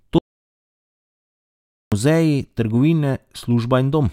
To muzeji, trgovine, služba in dom.